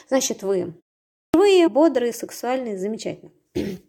Значит, вы живые, бодрые, сексуальные, замечательно.